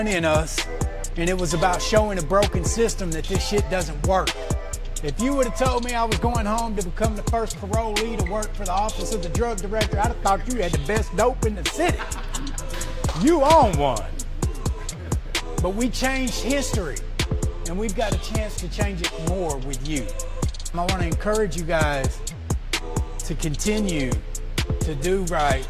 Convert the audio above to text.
in us. And it was about showing a broken system that this shit doesn't work. If you would have told me I was going home to become the first parolee to work for the office of the drug director, I'd have thought you had the best dope in the city. You own one. But we changed history, and we've got a chance to change it more with you. I want to encourage you guys to continue to do right,